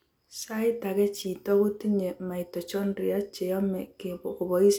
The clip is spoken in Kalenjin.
Saait ake chiito kotinye mitochondria cheyomee kobois